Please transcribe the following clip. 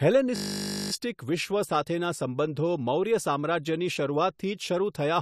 Hellenistic વિશ્વ સાથેના સંબંધો મૌર્ય સામ્રાજ્યની શરૂઆતથી જ શરૂ થયા